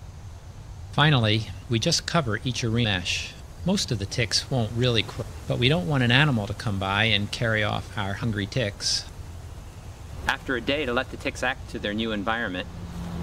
Finally, we just cover each arena mesh. Most of the ticks won't really crawl but we don't want an animal to come by and carry off our hungry ticks. After a day to let the ticks acclimate to their new environment,